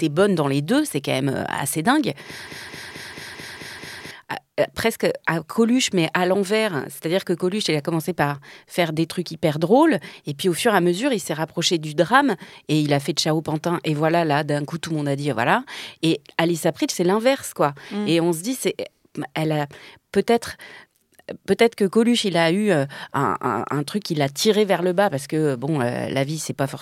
bonne dans les deux, c'est quand même euh, assez dingue. presque à Coluche, mais à l'envers. C'est-à-dire que Coluche, il a commencé par faire des trucs hyper drôles, et puis au fur et à mesure, il s'est rapproché du drame, et il a fait de Chao Pantin, et voilà, là, d'un coup, tout le monde a dit, voilà. Et Alice Pritch, c'est l'inverse, quoi. Mmh. Et on se dit, c'est elle a peut-être peut-être que Coluche, il a eu euh, un, truc qui l'a tiré vers le bas parce que, bon, euh, la vie, c'est pas